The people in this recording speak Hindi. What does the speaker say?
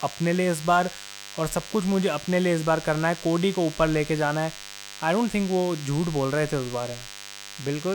अपने लिए इस बार और सब कुछ मुझे अपने लिए इस बार करना है कोडी को ऊपर लेके जाना है आई डोंट थिंक वो झूठ बोल रहे थे उस बारे में बिल्कुल